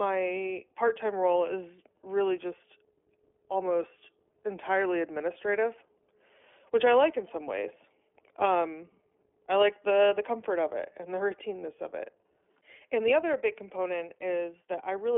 my part time role is really just almost entirely administrative, which I like in some ways. Um, I like the the comfort of it and the routineness of it. And the other big component is that I really